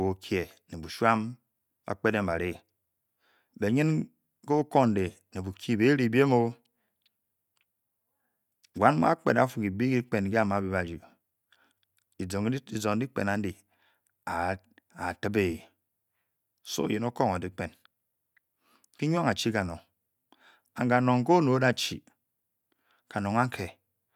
bókee né bú shuam bá kpet-eng barí bé nyn ké okundi né bukyi béri biem-o wán mú ákpet afu kibi dikpén ká a ma bé ku dizungdikpen á ndi á tepee osowo oyen okung. ó dikpén kinuo á. chi, kanong, kanong nke oned oda-chi. kanong ánke